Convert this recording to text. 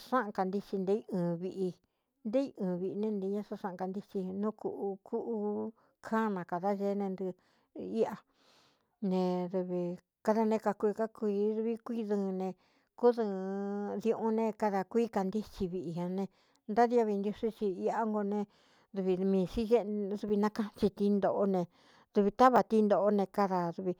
sáꞌan kantíti nté i ɨɨn viꞌi nté i ɨɨn viꞌi ne ntē ña sa sáꞌan kantíti nú ku kúuú kán na kāda ñeé ne ntɨɨɨ íꞌa ne dɨvi kada né kakui ká kuī duvi kúi dɨɨn ne kúdɨɨn diuꞌun ne káda kuí kantíthi viꞌi ña ne ntádia vi ntiusí tsi iꞌá ngo ne dv miī si duvi nakáꞌn thi tií ntōꞌó ne duvī távā ti ntōꞌó ne káda duvi